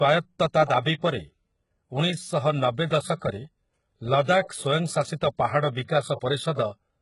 ସ୍ୱାୟତ୍ତତା ଦାବି ପରେ ଉଣେଇଶଶହ ନବେ ଦଶକରେ 'ଲଦାଖ୍ ସ୍ୱୟଂଶାସିତ ପାହାଡ଼ ବିକାଶ ପରିଷଦ'